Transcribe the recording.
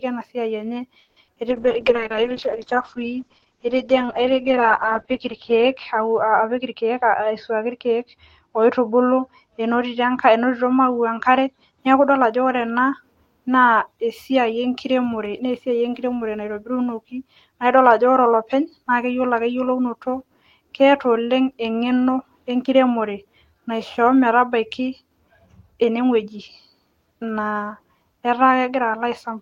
aitayu ilchafui, itigira aisuaki ilkeek oitubulu menotito imaua enkare keeta oleng enego enkiremore.